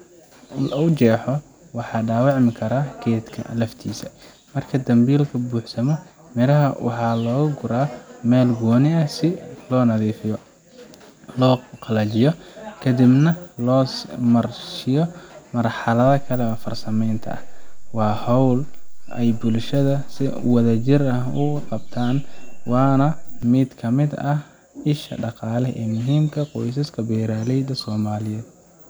u jeexo, waxaa dhaawacmi kara geedka laftiisa. Marka dambiilka buuxsamo, miraha waxaa loo guraa meel gooni ah si loo nadiifiyo, loo qalajiyo, ka dibna loo sii marsiiyo marxaladaha kale ee farsamaynta. Waa hawl ay bulshada si wadajir ah uga qeyb qaadato, waana mid ka mid ah isha dhaqaale ee muhiimka ah ee qoysaska beeraleyda soamliyeed.